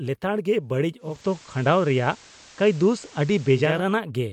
ᱞᱮᱛᱟᱲ ᱜᱮ ᱵᱟᱹᱲᱤᱡ ᱚᱠᱛᱚ ᱠᱷᱟᱹᱰᱟᱣ ᱨᱮᱭᱟᱜ ᱠᱟᱹᱫᱩᱥ ᱫᱚ ᱟᱹᱰᱤ ᱵᱮᱡᱟᱨᱟᱱᱟᱜᱼᱟ ᱜᱮ ᱾